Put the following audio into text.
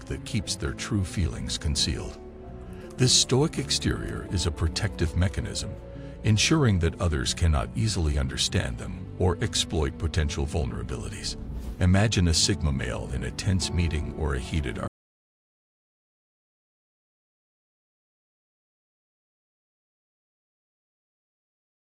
that keeps their true feelings concealed. This stoic exterior is a protective mechanism, ensuring that others cannot easily understand them or exploit potential vulnerabilities. Imagine a Sigma male in a tense meeting or a heated